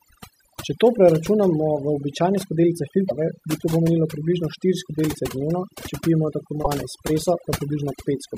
Če to preračunamo v običajne skodelice filter kave, bi to pomenilo približno štiri skodelice dnevno, če pijemo tako imenovan espresso pa približno pet